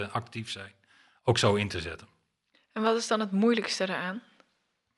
actief zijn, ook zo in te zetten. En wat is dan het moeilijkste eraan?